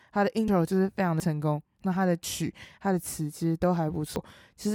他的 intro 就是非常的成功。那他的曲、他的词其实都还不错，其